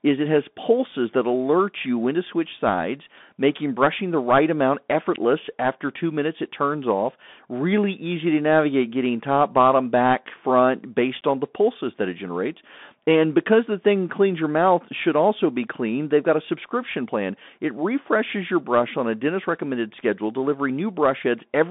is it has pulses that alert you when to switch sides, making brushing the right amount effortless. After two minutes, it turns off. Really easy to navigate, getting top, bottom, back, front based on the pulses that it generates. And because the thing cleans your mouth should also be clean, they've got a subscription plan. It refreshes your brush on a dentist recommended schedule, delivering new brush heads every